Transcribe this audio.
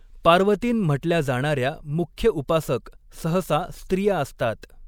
पार्वतीन म्हटल्या जाणाऱ्या मुख्य उपासक सहसा स्त्रिया असतात.